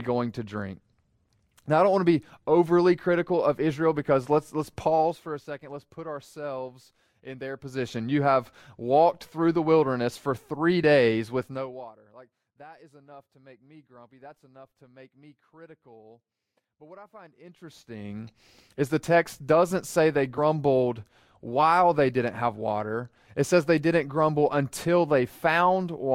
going to drink? Now, I don't want to be overly critical of Israel because let's, let's pause for a second. Let's put ourselves in their position. You have walked through the wilderness for three days with no water. Like, that is enough to make me grumpy. That's enough to make me critical. But what I find interesting is the text doesn't say they grumbled while they didn't have water. It says they didn't grumble until they found